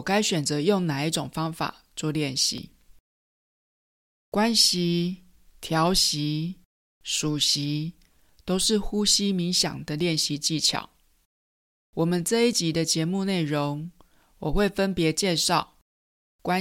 该选择用哪一种方法做练习？关系调息、数息都是呼吸冥想的练习技巧。我们这一集的节目内容，我会分别介绍关